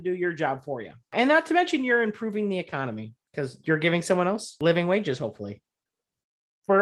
do your job for you. And not to mention, you're improving the economy because you're giving someone else living wages, hopefully. For